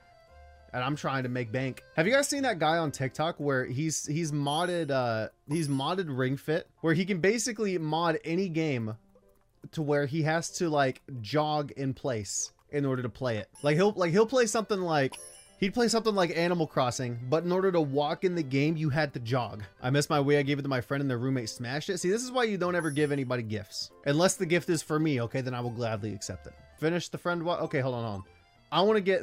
And I'm trying to make bank. Have you guys seen that guy on TikTok where he's he's modded uh he's modded Ring Fit where he can basically mod any game to where he has to like jog in place in order to play it. Like he'll like he'll play something like He'd play something like Animal Crossing, but in order to walk in the game, you had to jog. I missed my way. I gave it to my friend and their roommate smashed it. See, this is why you don't ever give anybody gifts. Unless the gift is for me, okay, then I will gladly accept it. Finish the friend what? Okay, hold on, hold on. I want to get